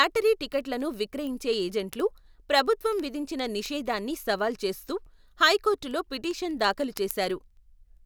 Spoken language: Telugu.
లాటరి టికెట్లను విక్రయించే ఏజెంట్లు, ప్రభుత్వం విధించిన నిషేధాన్ని సవాల్ చేస్తూ, హైకోర్టులో పిటీషన్ దాఖలు చేశారు.